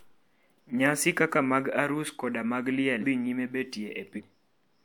Nyasi kaka mag arus koda mag liel dhi nyime betie e